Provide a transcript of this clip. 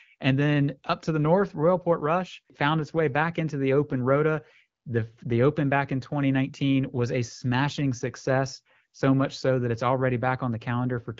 and then up to the north, Portrush found its way back into the open Rota. The, the open back in 2019 was a smashing success, so much so that it's already back on the calendar for